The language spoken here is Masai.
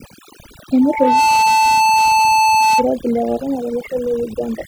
Enotoki oltung'ani ota olkirobi le korona tolosho le Uganda.